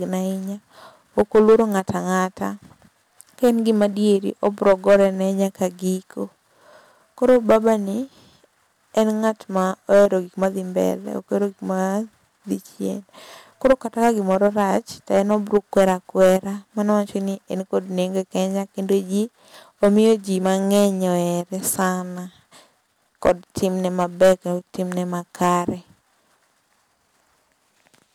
ahinya. Ok oluoro ng'at angata. Ka en gima adieri obiro gorene nyaka giko. Koro Baba ni en ng'at ma ohero gik ma dhi mbele ok ohero gik ma dhi chien. Koro kaka gimoro rach to en obiro kwero akwera mano wacho ni en kod nengo e Kenya kendo ji omiyo ji mang'eny ohere sana kod timne maber kendo timne ma kare.